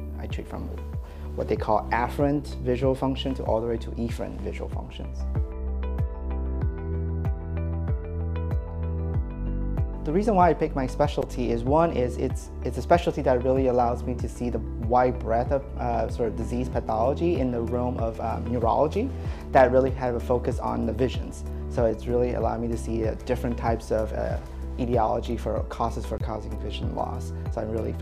I treat from what they call afferent visual function to all the way to efferent visual functions. The reason why I picked my specialty is one is it's it's a specialty that really allows me to see the wide breadth of uh, sort of disease pathology in the realm of um, neurology that really have a focus on the visions. So it's really allowed me to see uh, different types of uh, etiology for causes for causing vision loss. So I'm really